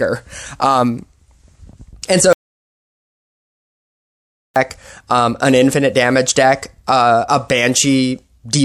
Um, and so, deck, um, an infinite damage deck, uh, a banshee